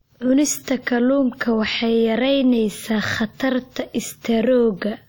Cunista kalluunka waxay yaraynaysaa khatarta istaroogga.